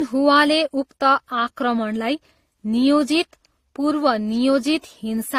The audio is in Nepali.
जिनहुवाले उक्त आक्रमणलाई 'नियोजित, पूर्वनियोजित